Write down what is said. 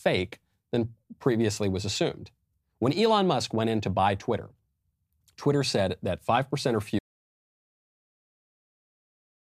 fake than previously was assumed. When Elon Musk went in to buy Twitter, Twitter said that 5% or fewer